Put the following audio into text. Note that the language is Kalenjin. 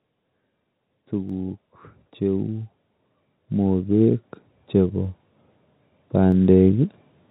tuguk cheu mopek chepo bandek